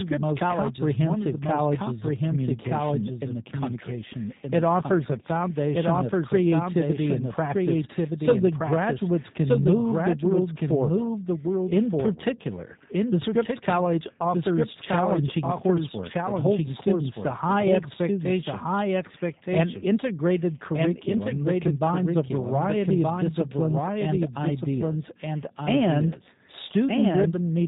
Scripps College is one of the most comprehensive colleges of communication in the country. It offers a foundation of creativity and practice so that graduates can move the world forward. In particular, the Scripps College offers challenging coursework that holds students to high expectations, an integrated curriculum that combines a variety of disciplines and ideas, and